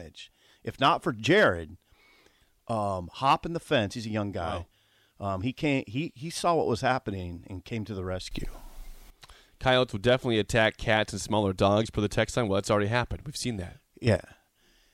if not for Jared um, hopping the fence. He's a young guy. Wow. Um, he came. He he saw what was happening and came to the rescue coyotes will definitely attack cats and smaller dogs per the text line. Well, that's already happened. We've seen that. Yeah.